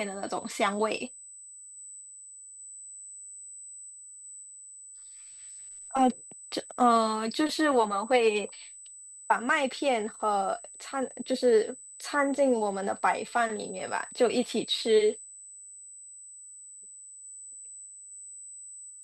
的那种香味。呃呃，就是我们会把麦片和掺，就是掺进我们的白饭里面吧，就一起吃。